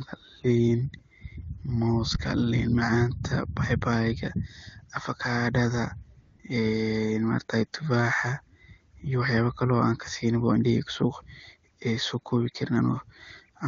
linta moosga linta macantaa baybaytaa afagadatha ee maaragtay tuufaxas iyo waxyaba Kari oo kasieynin ee suqaa ee la so koobi karinwaxan